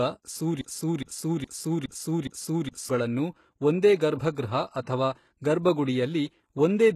ಸೂರ್ಯ ದೇವರುಗಳನ್ನು ಒಂದೇ ಗರ್ಭಗೃಹ ಅಥವಾ ಗರ್ಭಗುಡಿಯಲ್ಲಿ ಒಂದೇ